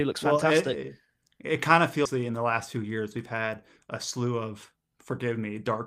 looks well, fantastic. It, it kind of feels obviously in the last few years we've had a slew of forgive me dark